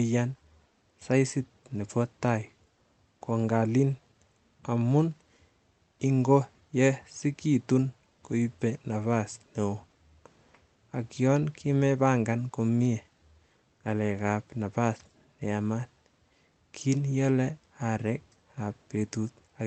iyaan saisit nebo tai kongalin, amun ingo yosekitun koibe napas neon, ak yon kimepangan komie ng'alek ab napas neyamaat, kin iole aarek ab betut